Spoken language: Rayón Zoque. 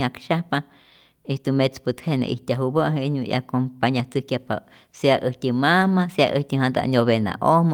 nyaksyajpa ijtu metzpät jenä ijtyajupä', jetij 'yakompanya'tzäjkyajpa sea äjtyä mama sea äjtyä janta' nyovena'ojmä,